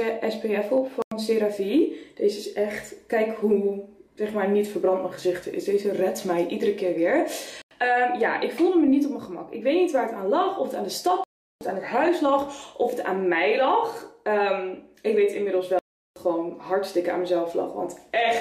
SPF op van CeraVe. Deze is echt, kijk hoe zeg maar niet verbrand mijn gezicht is. Deze redt mij iedere keer weer. Ehm, ja, ik voelde me niet op mijn gemak. Ik weet niet waar het aan lag. Of het aan de stad het aan het huis lag, of het aan mij lag. Ehm, ik weet inmiddels wel gewoon hartstikke aan mezelf lag. Want echt,